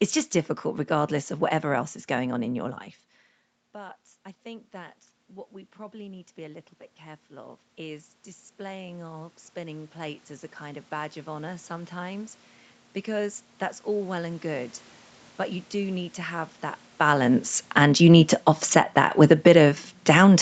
is just difficult regardless of whatever else is going on in your life. But I think that what we probably need to be a little bit careful of is displaying our spinning plates as a kind of badge of honor sometimes, because that's all well and good. But you do need to have that balance and you need to offset that with a bit of downtime